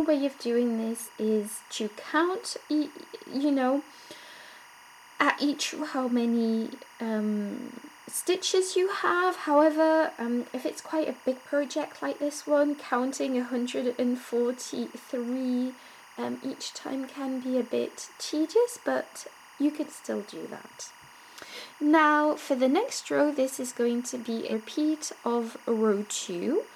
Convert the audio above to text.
way of doing this is to count, you know, at each how many um, stitches you have. However, um, if it's quite a big project like this one, counting 143 um, each time can be a bit tedious, but you can still do that. Now for the next row, this is going to be repeat of row 2.